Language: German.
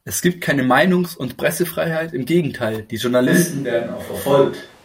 Es gibt keine Meinungs- und Pressefreiheit, im Gegenteil, die Journalisten werden auch verfolgt.